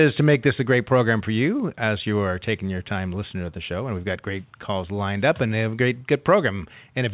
is to make this a great program for you as you are taking your time listening to the show. And we've got great calls lined up and they have a great, good program. And if